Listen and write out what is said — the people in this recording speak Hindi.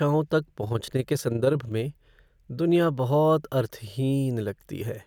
तक पहुँचने के संदर्भ में, दुनिया बहुत अर्थहीन लगती है।